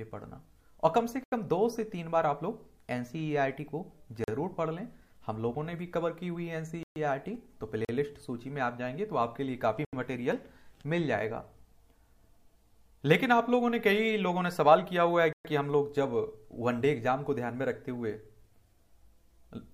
पढ़ना और कम से कम दो से तीन बार आप लोग एन e को जरूर पढ़ लें हम लोगों ने भी कवर की हुई है एन e तो लिस्ट सूची में आप जाएंगे तो आपके लिए काफ़ी मटेरियल मिल जाएगा लेकिन आप लोगों ने कई लोगों ने सवाल किया हुआ है कि हम लोग जब वनडे एग्जाम को ध्यान में रखते हुए